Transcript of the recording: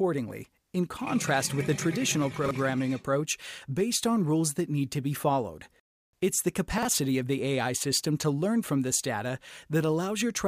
accordingly, in contrast with the traditional programming approach based on rules that need to be followed. It's the capacity of the AI system to learn from this data that allows your